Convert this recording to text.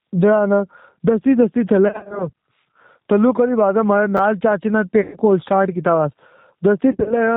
جیڑا نو دستی دستی تھلے آیاں تے چاچے نال پیڑ کول سٹارٹ کیتا ہووا دستی تھلے